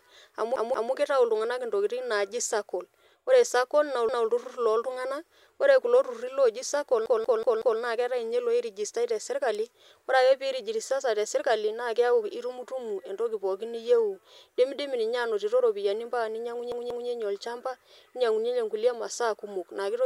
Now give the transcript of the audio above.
amu keyau iltunganak entoki naji circle ,ore circle naa iltungana, ore kulo turruri looji circle naa keetae ninye loirijistai te serkali ore pee irijistata te serkali naa keeku itumutumu entoki pookin niyieuu ,indimidimi ninye aanoto ropiyiani ampaka ninyangunyieyie olchamba ninyangunyieyie kulie masaa kumok naa keitoki